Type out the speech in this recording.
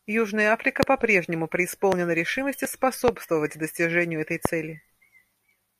Южная Африка по-прежнему преисполнена решимости способствовать достижению этой цели.